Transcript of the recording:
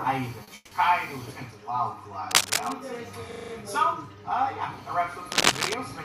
I even try to attempt Wild Glide Galaxy. So, uh, yeah, that wraps up for this video. So thank